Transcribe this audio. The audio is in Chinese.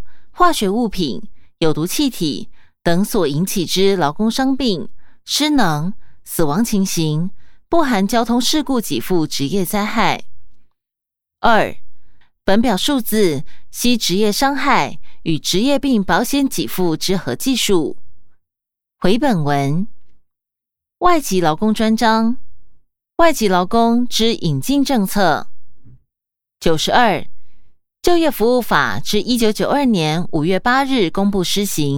化学物品、有毒气体等所引起之劳工伤病、失能、死亡情形。不含交通事故给付、职业灾害。二、本表数字系职业伤害与职业病保险给付之合计数。回本文，外籍劳工专章，外籍劳工之引进政策。九十二、就业服务法之一九九二年五月八日公布施行，